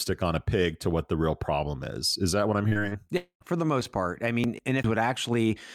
lipstick on a pig to what the real problem is. Is that what I'm hearing? for the most part. I mean, and if would actually